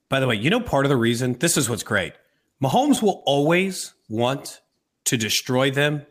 By the way, you know, part of the reason this is what's great Mahomes will always want to destroy them